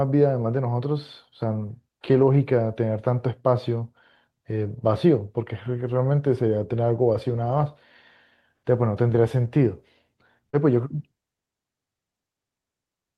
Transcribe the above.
más vida además de nosotros, o sea, qué lógica tener tanto espacio eh, vacío, porque es que realmente sería tener algo vacío nada más. Entonces, pues no tendría sentido. Entonces, pues yo creo